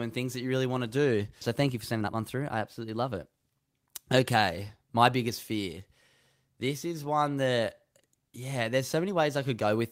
things that you really want to do. so thank you for sending that one through. I absolutely love it. Okay, my biggest fear. This is one that yeah, there's so many ways I could go with